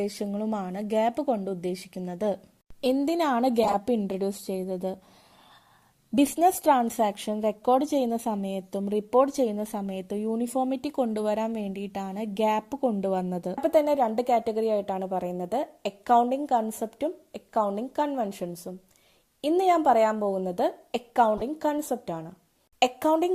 മാർഗനിർദ്ദേശങ്ങളുമാണ് GAAP കൊണ്ട് ഉദ്ദേശിക്കുന്നത് എന്തിനാണ് ഗ്യാപ്പ് ഇൻട്രൊഡ്യൂസ് ചെയ്തത് ബിസിനസ് ട്രാൻസാക്ഷൻ റെക്കോർഡ് ചെയ്യുന്ന സമയത്തും റിപ്പോർട്ട് ചെയ്യുന്ന സമയത്തും യൂണിഫോമിറ്റി കൊണ്ടുവരാൻ വേണ്ടിയിട്ടാണ് ഗ്യാപ്പ് കൊണ്ടുവന്നത് അപ്പോൾ തന്നെ രണ്ട് കാറ്റഗറി ആയിട്ടാണ് പറയുന്നത് അക്കൗണ്ടിങ് കൺസെപ്റ്റും അക്കൗണ്ടിങ് കൺവെൻഷൻസും ഇന്ന് ഞാൻ പറയാൻ പോകുന്നത് അക്കൗണ്ടിങ് കൺസെപ്റ്റാണ് അക്കൗണ്ടിങ്